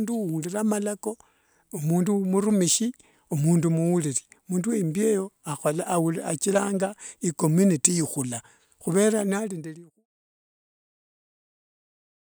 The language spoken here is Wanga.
ulira malako omundu murumishi mundu muuliri. Mundu wa imbii eyo a achiranga i community ikhula khuvera nali nende likhua limuthuna narera m vandu